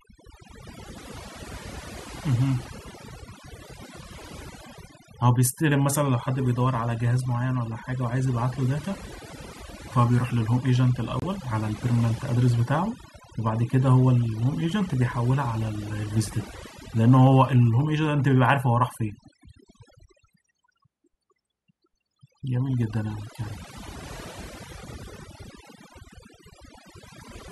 امم هو بيستلم مثلا لو حد بيدور على جهاز معين ولا حاجة وعايز يبعت له داتا فبيروح للهوم ايجنت الأول على البيرمننت ادرس بتاعه وبعد كده هو الهوم ايجنت بيحولها على الفيزيتد لأن هو الهوم ايجنت بيبقى عارف هو راح فين جميل جدا يا كريم